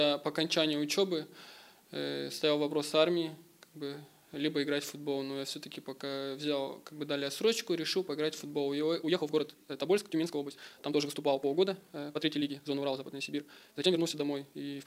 по окончании учебы стоял вопрос армии, как бы, либо играть в футбол, но я все-таки пока взял, как бы дали отсрочку, решил поиграть в футбол. Я уехал в город Тобольск, Тюменская область. Там тоже выступал полгода по третьей лиге зоны Урала, Западная Сибирь. Затем вернулся домой. И в